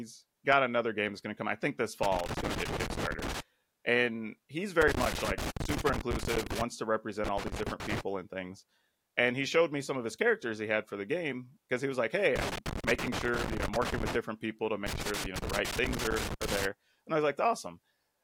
he's got another game that's going to come. I think this fall it's going to hit Kickstarter, and he's very much like super inclusive, wants to represent all these different people and things. And he showed me some of his characters he had for the game because he was like, "Hey, I'm making sure you know I'm working with different people to make sure that you know the right things are are there." And I was like, "Awesome."